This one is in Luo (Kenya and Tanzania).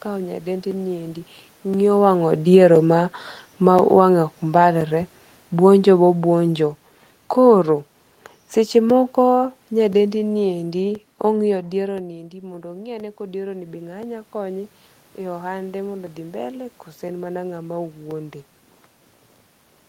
ka nyadendi niendi ng'iyo wang' odiero ma wang'e ok mbalore. Bwonjo bo bwonjo. Koro seche moko nyadendi ni endi ong'iyo odiero ni endi mondo ong'i ane ka odiero ni be ng'a nyakonye e hande mondo odhi mbele koso en mana ng'a ma wuonde.